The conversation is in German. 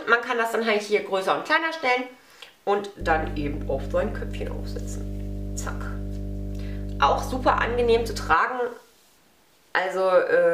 man kann das dann halt hier größer und kleiner stellen und dann eben auf so ein Köpfchen aufsetzen. Zack. Auch super angenehm zu tragen. Also, äh,